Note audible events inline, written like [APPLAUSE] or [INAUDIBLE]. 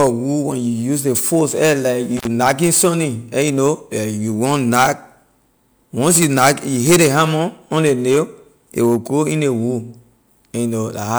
wood when you use ley force sir like you knacking sunni [HESITATION] you know you want knack once you knack you hit ley hammer on ley nail a will go in ley wood [HESITATION] you know la how